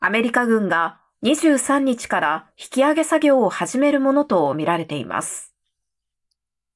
アメリカ軍が23日から引き上げ作業を始めるものとみられています。